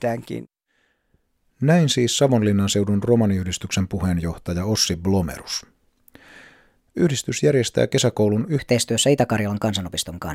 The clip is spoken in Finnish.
eletäänkin. Näin siis Savonlinnan seudun romaniyhdistyksen puheenjohtaja Ossi Blomerus. Yhdistys järjestää kesäkoulun yhteistyössä Itä-Karjalan kansanopiston